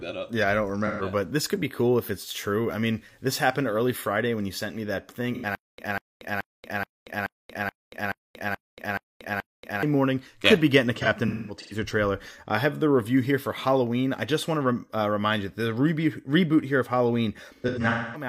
that up. Yeah, I don't remember, yeah. but this could be cool if it's true. I mean, this happened early Friday when you sent me that thing, and morning could be getting a Captain Marvel teaser trailer. I have the review here for Halloween. I just want to rem- uh, remind you the reboot here of Halloween does not come